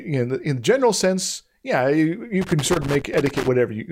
in the, in the general sense, yeah, you, you can sort of make etiquette whatever you, you,